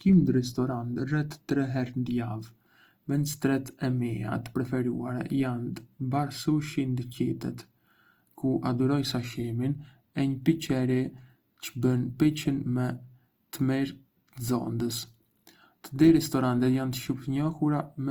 ndë restorante rreth tre herë ndë javë. Vendstretë e mia të preferuara jandë një bar sushi ndë qytet, ku adhuroj sashimin, e një piceri që bën picën më të mirë të zondës. Të dy restorantet jandë shumë të njohura